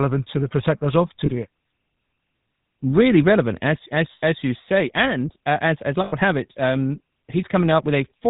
relevant to the protectors of today. Really relevant, as as as you say, and uh, as as luck would have it, um, he's coming out with a